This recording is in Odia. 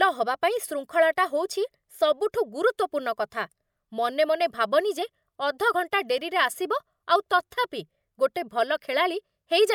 ହବା ପାଇଁ ଶୃଙ୍ଖଳାଟା ହଉଛି ସବୁଠୁ ଗୁରୁତ୍ୱପୂର୍ଣ୍ଣ କଥା । ମନେମନେ ଭାବନି ଯେ ଅଧ ଘଣ୍ଟା ଡେରିରେ ଆସିବ ଆଉ ତଥାପି ଗୋଟେ ଭଲ ଖେଳାଳି